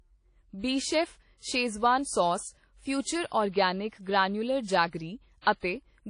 Bechef schezwan sauce, future organic granular jaggery ਅਤੇ